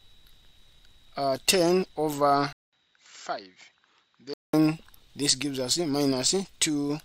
uh, 10 over 5 then this gives us minus 2